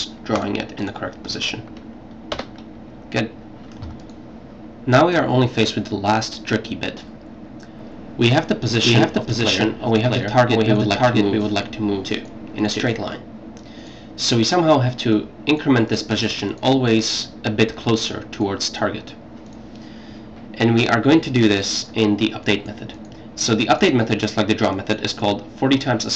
drawing it in the correct position. Good. Now we are only faced with the last tricky bit. We have the position of the player and we have the target we would like to move to in a straight line. So we somehow have to increment this position always a bit closer towards target. And we are going to do this in the update method. So the update method, just like the draw method, is called 40 times a